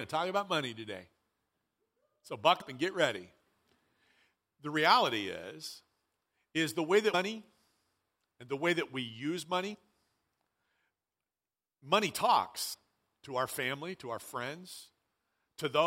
to talk about money today. So buckle up and get ready. The reality is is the way that money and the way that we use money money talks to our family, to our friends, to